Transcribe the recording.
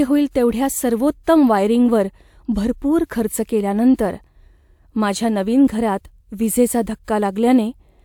होईल तेवढ्या सर्वोत्तम वायरिंगवर भरपूर खर्च केल्यानंतर माझ्या नवीन घरात विजेचा धक्का लागल्याने